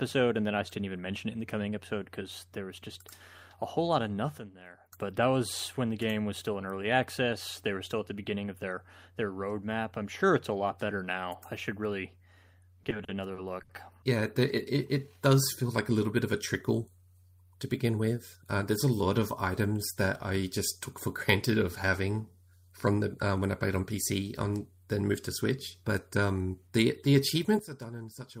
episode, and then I just didn't even mention it in the coming episode because there was just a whole lot of nothing there. But that was when the game was still in early access. They were still at the beginning of their their roadmap. I'm sure it's a lot better now. I should really give it another look. Yeah, it it, it does feel like a little bit of a trickle to begin with. Uh, there's a lot of items that I just took for granted of having from the uh, when I played on PC on then moved to Switch. But um, the the achievements are done in such a way that